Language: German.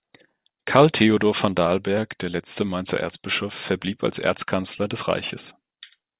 Karl Theodor von Dalberg, der letzte Mainzer Erzbischof, verblieb als Erzkanzler des Reiches.